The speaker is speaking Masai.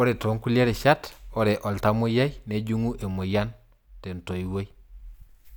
Ore tongulie rishat ,ore oltamoyia nejungu emoyian tentiwoi.